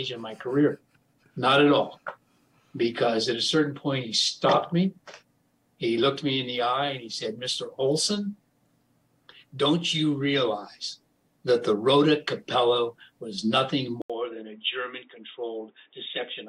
in my career. Not at all, because at a certain point he stopped me. He looked me in the eye and he said, "Mr. Olson, don't you realize that the Rote Kapelle was nothing more than a German-controlled deception